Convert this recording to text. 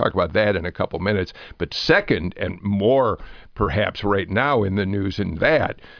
talk about that in a couple minutes. But second, and more perhaps right now in the news, in that